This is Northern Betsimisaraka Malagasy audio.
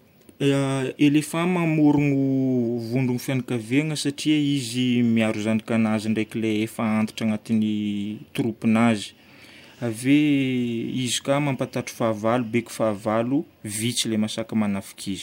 Eléphant mamorogno vondron'ny fianakaviagna satria izy miaro zanakanazy ndraika le efa antitra agnatin'ny tropinazy. Ave izy koa mampatahotra fahavalo. Beko fahavalo, vitsy lay mahasaky magnafika izy.